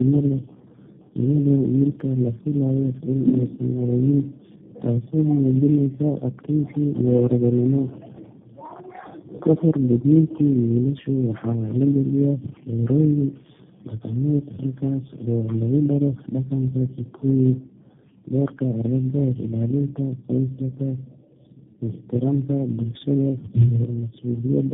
leh iyadoo wiilka la filayo inuusan ooyin taasoo muujinaysa adkaysi iyo ragannimo. Ka hor gudniinka, wiilasha waxaa la galiya xerooyin dhaqameed halkaas oo lagu baro dhaqanka Kikuyu, doorka ragga, ilaalinta qoyska, ixtiraamka bulshada iyo mas’uuliyadda